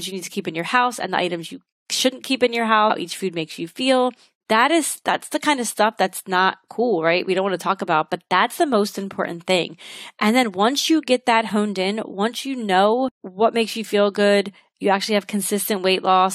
you need to keep in your house and the items you shouldn't keep in your house. how each food makes you feel that is that's the kind of stuff that's not cool right we don't want to talk about but that's the most important thing and then once you get that honed in once you know what makes you feel good you actually have consistent weight loss